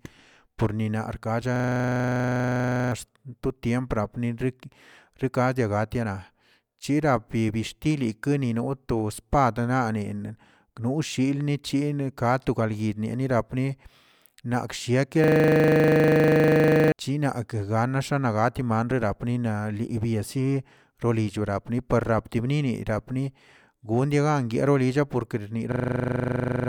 pornina rgacha rokas to tiempo tramni rik- rikadia gatena chira bibi shtili ni noto spad naninə knoshil nichil ka to galyidnini narirabni' shiekne chinak gueganax naꞌ gatiman rapni nali biasi lo lillo rapni pirapni binini rapni gondiagan rirarillaa kerniraba